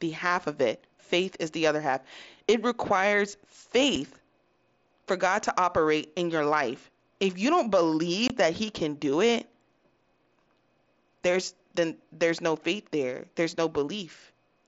the half of it. Faith is the other half. It requires faith for God to operate in your life. If you don't believe that he can do it, there's then there's no faith there. There's no belief.